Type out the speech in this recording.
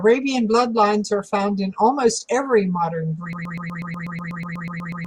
Arabian bloodlines are found in almost every modern breed